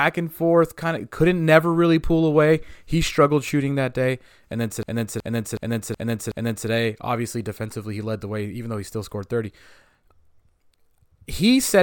back and forth, kind of couldn't never really pull away. He struggled shooting that day. And then today, obviously, defensively, he led the way, even though he still scored 30. He said